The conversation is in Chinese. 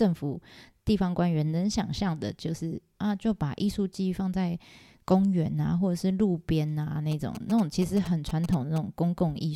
政府地方官员能想象的，就是啊，就把艺术机放在公园啊，或者是路边啊那种那种其实很传统的那种公共艺